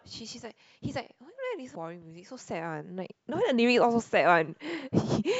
she she's like he's like why you listen boring music so sad one like the lyrics all so sad one